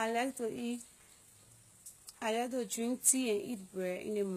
I like to eat- I like to drink tea and eat bread in ley